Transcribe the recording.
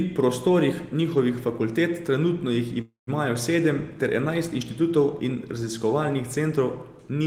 prostorih njihovih fakultet, trenutno jih imajo sedem ter enajst inštitutov in raziskovalnih centrov, ni